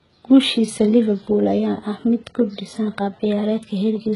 Guushiisa Liverpool ayaa ah mid ku dhisan qaab ciyaareed heerkiisu